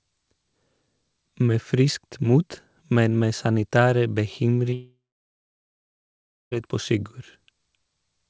Med friskt mot, men med sanitære bekymringer, på "Sigurd".